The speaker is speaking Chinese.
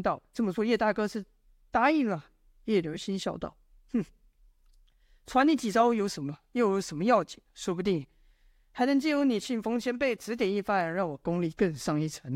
道：“这么说，叶大哥是答应了？”叶流心笑道：“哼，传你几招有什么？又有什么要紧？说不定还能借由你，请冯前辈指点一番，让我功力更上一层